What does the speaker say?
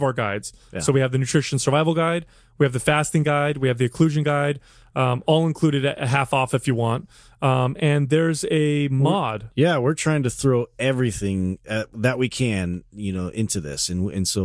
our guides. Yeah. So we have the nutrition survival guide, we have the fasting guide, we have the occlusion guide, um, all included at half off if you want. Um, and there's a mod. yeah, we're trying to throw everything at, uh, that we can, you know, into this. And and so